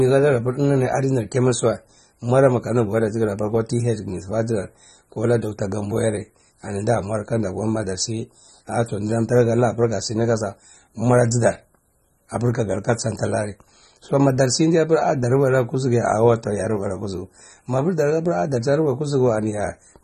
hanadar enini adi nir chemist wa, mwara ma kadi gwada tiger akwa th mi liba aji dar ko wula dr. Gambo, ani da mwar akwanda ma dar si ah toh ndi nam tara halageh apir agasi ni kasa, mwar aji dar apir aga nuwa santa lare. So ma dar si apir ndya apir kayi rubwa na dar kuzugu ya? Ah wa tai ya rubwa na kuzugu, mapir dar hapir ah dar ta rubai kuzuguwa ani ya